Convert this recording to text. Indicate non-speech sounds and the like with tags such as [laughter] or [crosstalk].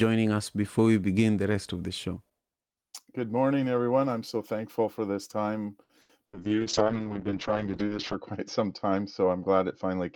joining us before we begin the rest of the show. Good morning, everyone. I'm so thankful for this time with you, Simon. We've been trying to do this for [laughs] quite some time, so I'm glad it finally